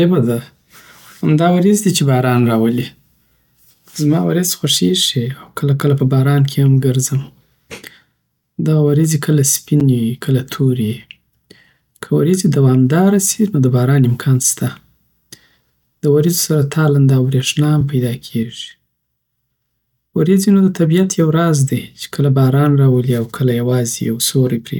ده همدا وریځی دی چی باران راولی زما وریځ خوښیږی او کله کله په باران کی هم کرځم دغه وريځې کله سپینې، کله تورې وی که وریخی دوام داره سی نو دباران امکان سته دوریځو سره تالنده او بریښنا هم پیداکیړی وريځې نو د طبیعت یو راز دی، چی کله باران راولی او کله یوازی یو سیوری